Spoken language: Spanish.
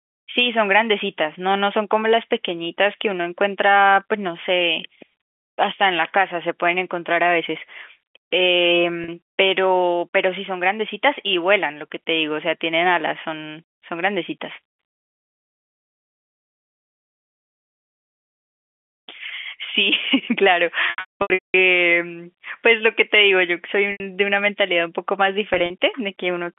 Sí, son grandecitas, no, no son como las pequeñitas que uno encuentra, pues no sé, hasta en la casa se pueden encontrar a veces. Em, pero, pero sí son grandecitas y vuelan, lo que te digo, o sea, tienen alas, son, son grandecitas. Sí, claro, porque mm, pues lo que te digo, yo que soy un- de una mentalidad un poco más diferente, de que uno